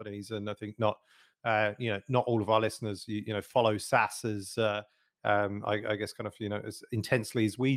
companies, and I think not uh, you know not all of our listeners you, you know follow SaaS as uh, um, I, I, guess kind of you know as intensely as we